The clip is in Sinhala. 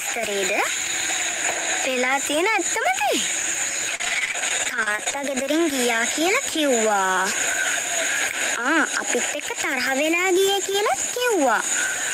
විස්තරේද? වෙලා තියෙන ඇත්තමද? තාත්තා ගෙදරින් ගියා කියලා කිව්වා. ආ අපිත් එක්ක තරහ වෙලා ගියේ කියලා කිව්වා.